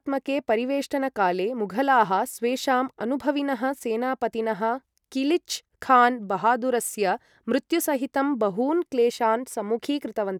परिवेष्टनकाले, मुघलाः स्वेषाम् अनुभविनः सेनापतिनः किलिच् खान् बहादुरस्य मृत्युसहितं बहून् क्लेशान् सम्मुखीकृतवन्तः।